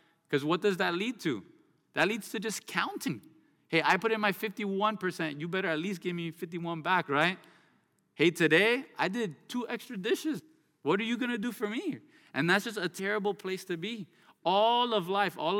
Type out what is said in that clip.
Because what does that lead to? That leads to just counting. Hey, I put in my 51%, you better at least give me 51 back, right? Hey, today I did two extra dishes. What are you going to do for me? And that's just a terrible place to be. All of life, all